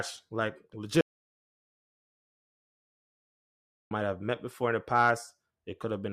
like legit might have met before in the past. It could have been